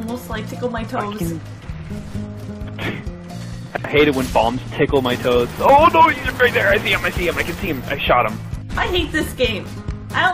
almost like tickled my toes. I hate it when bombs tickle my toes. Oh no, he's right there! I see him, I see him, I can see him. I shot him. I hate this game. I don't